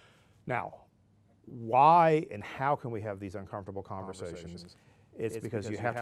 Now, why and how can we have these uncomfortable conversations? It's because you have to